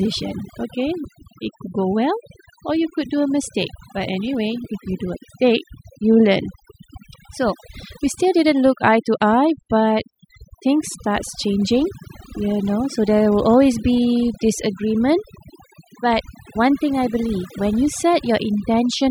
decision, okay? It could go well or you could do a mistake. But anyway, if you do a mistake, you learn. So we still didn't look eye to eye, but things starts changing, you know. So there will always be disagreement. But one thing I believe, when you set your intention